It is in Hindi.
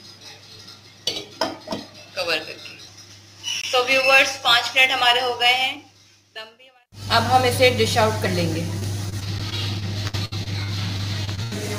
कवर करके तो व्यूवर्स पाँच मिनट हमारे हो गए हैं अब हम इसे डिश आउट कर लेंगे